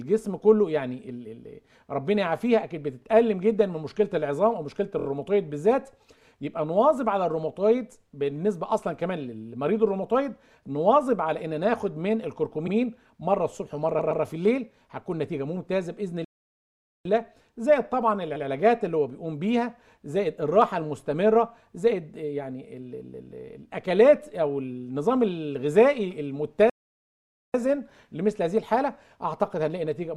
الجسم كله يعني ربنا يعافيها اكيد بتتالم جدا من مشكله العظام او مشكله الروماتويد بالذات يبقى نواظب على الروماتويد بالنسبه اصلا كمان للمريض الروماتويد نواظب على ان ناخد من الكركمين مره الصبح ومره في الليل هتكون نتيجه ممتازه باذن الله زائد طبعا العلاجات اللي هو بيقوم بيها زائد الراحه المستمره زائد يعني الـ الـ الـ الاكلات او النظام الغذائي المتزن لمثل هذه الحاله اعتقد هنلاقي نتيجه